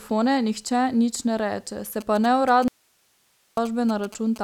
mikrofone nihče nič ne reče, se pa neuradno pritožbe na račun